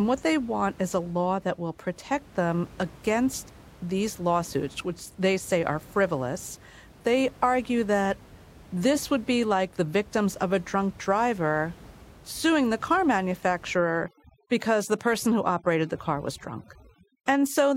what they want is a law that will protect them against these lawsuits, which they say are frivolous, they argue that this would be like the victims of a drunk driver suing the car manufacturer because the person who operated the car was drunk. And so